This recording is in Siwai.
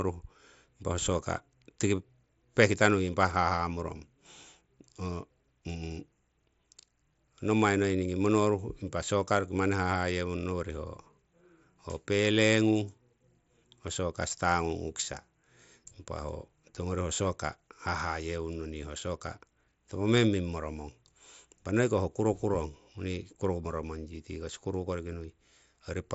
pehkita nui impa hahamurong. Nommai nei ho monoruh ho soccer roki manni hayewun nong nowori ho pele ngung, ho soccer star ngung u'kisa, impa tiwongori ho soccer hayewung nong, nii ho soccer topo meng mingmoro mong. Impa noiko ho kurokurong ni kuromoro mong tiko skul koriki nui hoyori